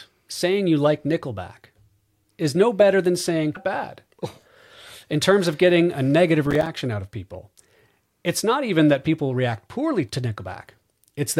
saying you like Nickelback is no better than saying that bad in terms of getting a negative reaction out of people. It's not even that people react poorly to Nickelback, it's